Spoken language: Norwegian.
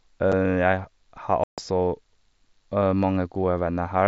Jeg ha har også mange gode venner her.